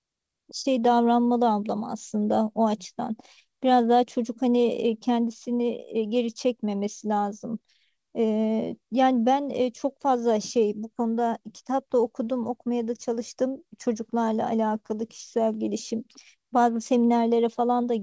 şey davranmalı ablam aslında o açıdan. Biraz daha çocuk hani e, kendisini e, geri çekmemesi lazım. Ee, yani ben e, çok fazla şey bu konuda kitap da okudum, okumaya da çalıştım. Çocuklarla alakalı kişisel gelişim, bazı seminerlere falan da